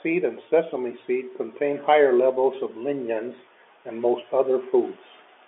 seed and sesame seed contain higher levels of lignans than most other foods.